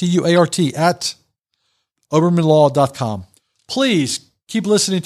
U A R T, at obermanlaw.com. Please keep listening